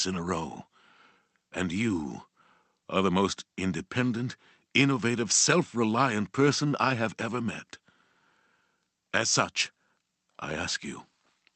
in a row. And you are the most independent, innovative, self reliant person I have ever met. As such, I ask you